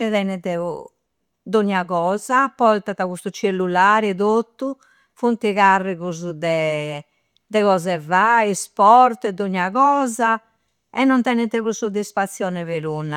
tennete u. Dogna cosa. Pottanta custu cellulare, e tottu. Funti carrigusu de de cosa e fai, sport e dogna cosa e non tennente pru soddisfazione per una.